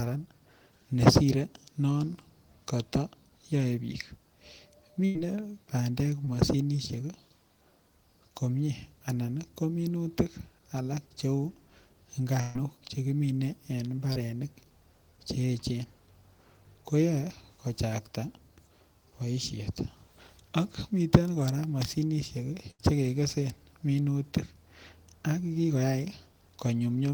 olon miten komie